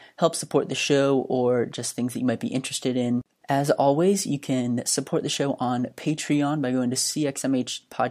help support the show, or just things that you might be interested in. As always, you can support the show on Patreon by going to cxmhpodcast.com